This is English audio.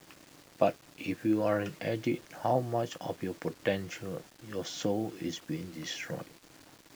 but if you're an addict how much of your potential your soul is being destroyed